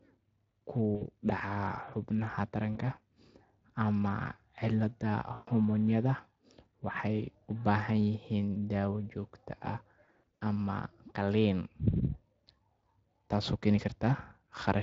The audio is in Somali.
kudaca xubnaha taranka ama cidlada hormonyadha waxey ubaahanyihiin daawa joogta ah ama qaliin taas oo keni karta qarash